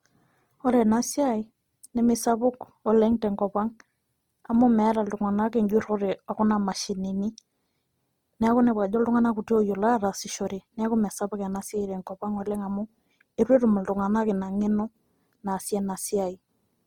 ore ena siiai neme saouk oleng tenkop ang amu meeta iltunganak ejurore ekuna mashinini. neku inepu ajo iltungank kuti ooyiolo aatasishore, neeku mesapuk ena siiai tenkop ang oleng amu eitu etum iltunganak engeno naasie ena siai.